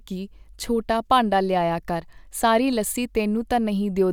ਕੀ ਛੋਟਾ ਭਾਂਡਾ ਲਿਆਇਆ ਕਰ, ਸਾਰੀ ਲੱਸੀ ਤੈਨੂੰ ਤਾਂ ਨਹੀਂ ਦਿਓ